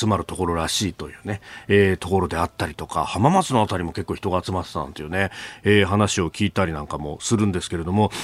まるところらしいというね、えー、ところであったりとか、浜松のあたりも結構人が集まってたなんていうね、えー、話を聞いたりなんかもするんですけれども、